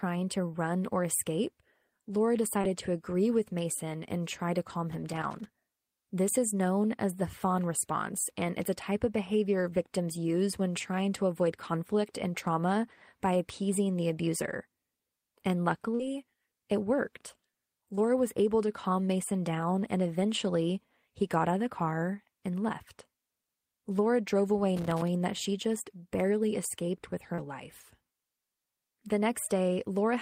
trying to run or escape, Lora decided to agree with Mason and try to calm him down. This is known as the fawn response, and it's a type of behavior victims use when trying to avoid conflict and trauma by appeasing the abuser. And luckily, it worked. Lora was able to calm Mason down, and eventually, he got out of the car and left. Lora drove away knowing that she just barely escaped with her life. The next day, Lora